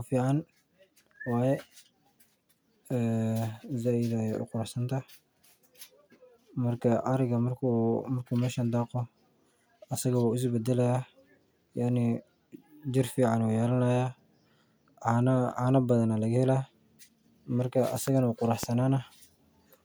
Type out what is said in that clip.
kufican waye marki uu ariga meeshan daaqo wuu is badalaa cana badan ayaa laga helaa